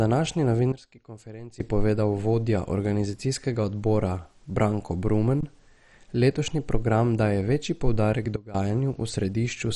današnji novinarski konferenci povedal vodja organizacijskega odbora Branko Brumen, letošnji program daje večji poudarek dogajanju v središču